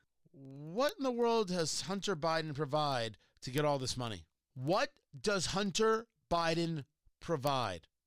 What in the world does Hunter Biden provide to get all this money? What does Hunter Biden provide?